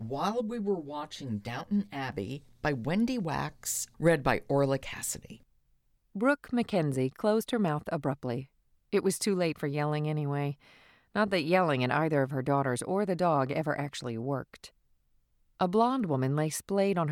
While We Were Watching Downton Abbey by Wendy Wax, read by Orlagh Cassidy. Brooke Mackenzie closed her mouth abruptly. It was too late for yelling anyway. Not that yelling at either of her daughters or the dog ever actually worked. A blonde woman lay splayed on